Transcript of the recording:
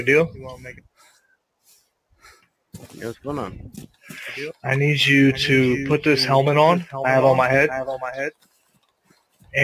deal? You want to make a... what's going on? I need you I need to you put this helmet on. Helmet I have on. on my head. I have on my head.